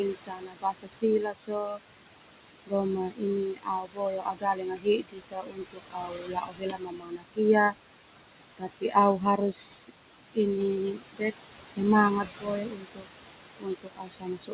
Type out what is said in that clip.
rencana basa sila so au dale hedis untuk au lao hela mamanak ia, tapi au harus au semangat boe untuk au sanga soda